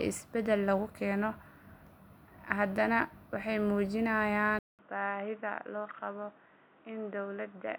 isbedel lagu keeno, haddana waxay muujinayaan baahida loo qabo in dowladda